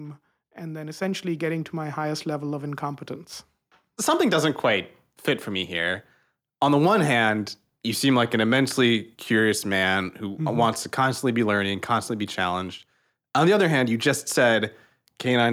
and then essentially getting to my highest level of incompetence. Something doesn't quite fit for me here. On the one hand, you seem like an immensely curious man who mm-hmm. wants to constantly be learning, constantly be challenged. On the other hand, you just said K9's